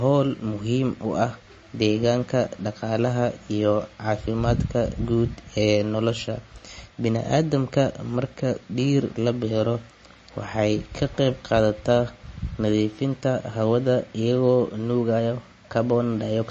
hawl muhiim u ah deegaanka, dhaqaalaha iyo caafimaadka guud ee nolosha bini’aadamka. Marka dhir la beero, waxay ka qeyb qaadataa nadiifinta hawada iyagoo nuugaya carbon dioxide